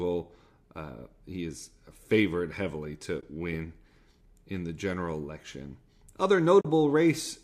will uh, he is favored heavily to win in the general election. Other notable race